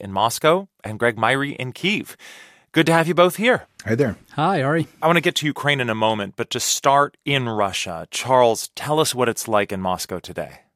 in Moscow and Greg Myre in Kyiv. Good to have you both here. Hi there. Hi, Ari. I want to get to Ukraine in a moment, but to start in Russia, Charles, tell us what it's like in Moscow today.